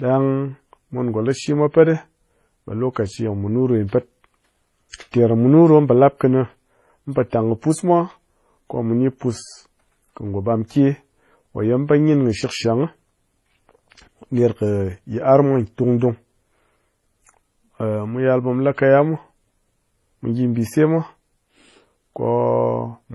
Ɗang mun ngo lashi mwa pat ɗi ɓe lokochi kɨ munu ɗo gyi pet ter munu ɗo mun po lap kini mun po tang kɨ pus mwa ko mu ni pus kɨ ngo ɓam ke ko ye mu man gyin kɨ shikshang ner kɨ yit'ar mwa dung dung, mu yal ɓe mu la kaya mwa, mu gyi mbise mwa, ko-o